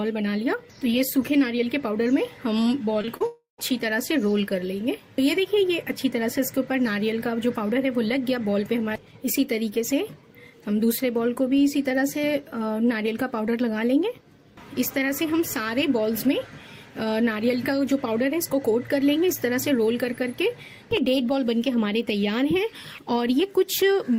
ball बना लिया तो ये सूखे नारियल के पाउडर में हम बॉल को अच्छी तरह से रोल कर लेंगे तो ये देखिए ये अच्छी तरह से इसके ऊपर नारियल का जो पाउडर है वो लग गया बॉल पे हमारे इसी तरीके से हम दूसरे बॉल को भी इसी तरह से नारियल का पाउडर लगा लेंगे इस तरह से हम सारे बॉल्स में नारियल का जो पाउडर है इसको कोट कर लेंगे इस तरह से रोल कर करके ये डेट बॉल बनके हमारे तैयार हैं और ये कुछ